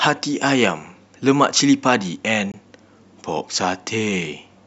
Hati Ayam Lemak Cili Padi and Pork Satay